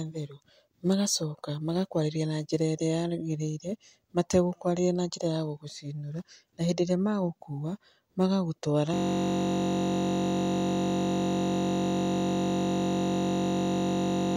atheru, magacoka magakwarĩria na njĩra ĩrĩa yagĩrĩire, mategũkwarĩria na njĩra ya gũgũcinũra, na hĩndĩ ĩrĩa magũkua, magagũtwara